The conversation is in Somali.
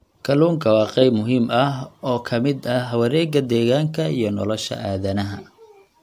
Kalluunku waa qayb muhiim ah oo ka mid ah wareegga deegaanka iyo nolosha aadanaha.